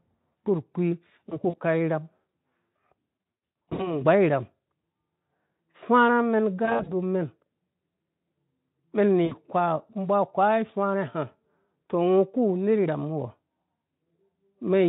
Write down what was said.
kpurkpii ngɔ ku khau irham ngɔ igbaa irham ifarha mem nu gado mem men nu wha ba wha ifarhaha toh ngɔ ku uwu unerha inham nu wɔ men